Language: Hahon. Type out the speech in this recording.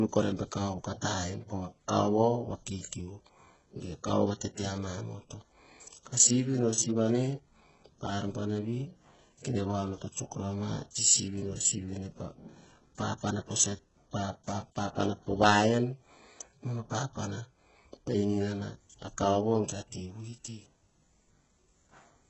ka taem pe kaovo vakikiu ge kaovo vatete amamoto. Ka sivi nor sivi ane pa ar buanavi, kene vaono tsuk rova a sivi po po vaen. Mono papana o eninana eh kaovo ge ati vui.